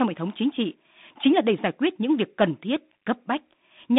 trong hệ thống chính trị chính là để giải quyết những việc cần thiết, cấp bách,